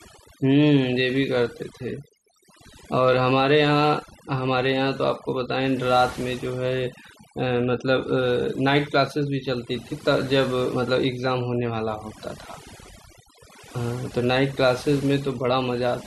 हम्म ये भी करते थे और हमारे यहाँ हमारे यहाँ तो आपको बताएं रात में जो है अ, मतलब नाइट क्लासेस भी चलती थी त- जब मतलब एग्जाम होने वाला होता था हाँ तो नाइट क्लासेस में तो बड़ा मजा आता